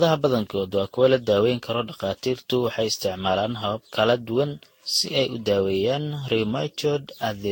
badankood waa kuwo la daweyn karo Dhakhaatiirtu waxay isticmaalaan habab kala duwan si ay u daweeyaan rheumatoid